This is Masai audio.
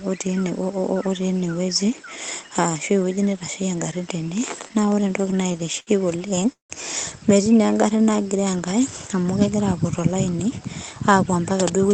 otii enewueji, ashu ewueji nitasheyie garrin tene. Na ore entoki naitiship oleng, metii negarri nagiroo enkae, amu kegira apuo tolaini, apuo mpaka duo